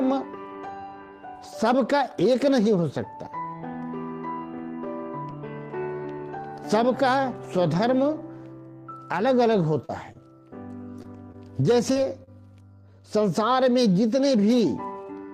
सबका एक नहीं हो सकता सबका स्वधर्म अलग अलग होता है जैसे संसार में जितने भी